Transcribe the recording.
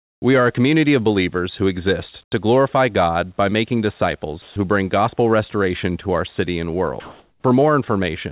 We are a community of believers who exist to glorify God by making disciples who bring gospel restoration to our city and world. For more information